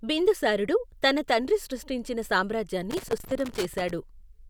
బిందుసారుడు తన తండ్రి సృష్టించిన సామ్రాజ్యాన్ని సుస్థిరం చేశాడు.